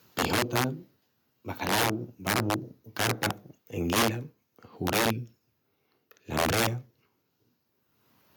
Pixota, bacalau, barbu, carpa, enguila, xurel, lambrea.